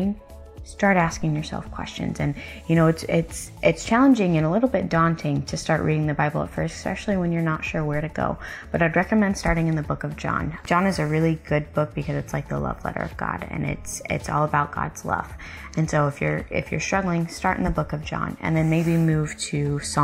start asking yourself questions and you know it's it's it's challenging and a little bit daunting to start reading the bible at first especially when you're not sure where to go but i'd recommend starting in the book of john john is a really good book because it's like the love letter of god and it's it's all about god's love and so if you're if you're struggling start in the book of john and then maybe move to